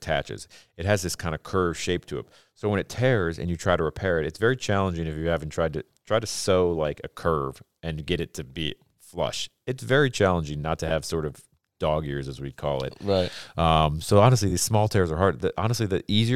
attaches it has this kind of curved shape to it so when it tears and you try to repair it it's very challenging if you haven't tried to try to sew like a curve and get it to be flush it's very challenging not to have sort of dog ears as we call it right um, so honestly these small tears are hard the, honestly the easier